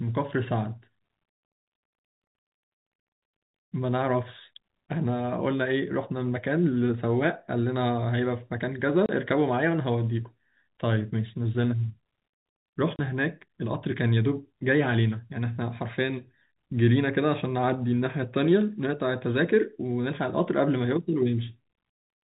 كفر سعد ما نعرفش احنا قلنا ايه رحنا المكان لسواق قال لنا هيبقى في مكان كذا اركبوا معايا وانا هوديكم طيب ماشي نزلنا رحنا هناك القطر كان يا دوب جاي علينا يعني احنا حرفيا جرينا كده عشان نعدي الناحية التانية نقطع التذاكر ونلحق القطر قبل ما يوصل ويمشي